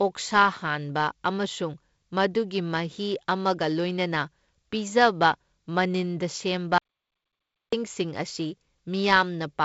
ꯑꯣꯛꯁꯥ ꯍꯥꯟꯕ ꯑꯃꯁꯨꯡ ꯃꯗꯨꯒꯤ ꯃꯍꯤ ꯑꯃꯒ ꯂꯣꯏꯅꯅ ꯄꯤꯖꯕ ꯃꯅꯤꯟꯗ ꯁꯦꯝꯕ ꯗꯝꯄ꯭ꯂꯤꯡꯁꯤꯡ ꯑꯁꯤ ꯃꯤꯌꯥꯝꯅ